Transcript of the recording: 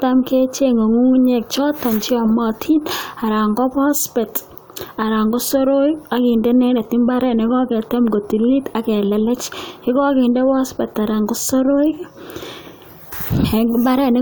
kotam kechenge ngungunyek choto cheyamatin anan ko phosphate anan ko soroik akende imbaaret nekoketem kotililit ake lelech. Ye kakinde phosphate anan ko soroik eng imbaaret ne